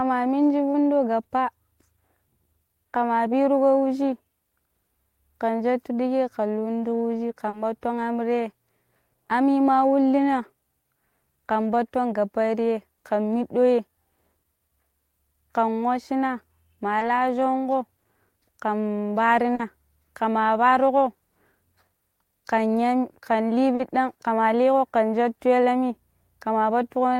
Kamma minji wunduƙo gappa kama biriƙo wuji kan jettu diƙei kan lu ti wuji kamma ton aam rei aami ma wulina kam batton gappa ri yei kan middo yei, kan washina ma la shongo kan barina kama baruƙo kan yan kan li pidan kama leeƙo kan jette yalammi kama batun